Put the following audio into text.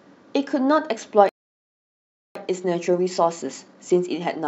it could not exploit its natural resources since it had